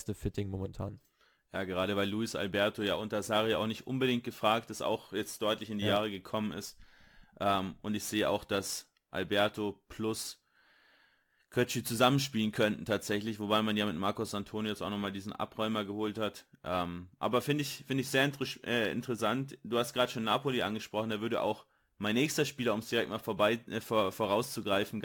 Fitting momentan. Ja, gerade weil Luis Alberto ja unter Sari auch nicht unbedingt gefragt ist, auch jetzt deutlich in die ja. Jahre gekommen ist. Ähm, und ich sehe auch, dass Alberto plus Kötschi zusammenspielen könnten tatsächlich, wobei man ja mit Marcos Antonio jetzt auch nochmal diesen Abräumer geholt hat. Ähm, aber finde ich, finde ich sehr inter äh, interessant. Du hast gerade schon Napoli angesprochen, da würde auch mein nächster Spieler, um es direkt mal vorbei, äh, vorauszugreifen,